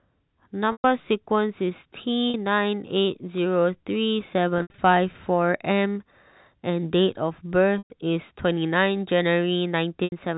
Number Sequence is T nine eight zero three seven five four M and date of birth is twenty nine January nineteen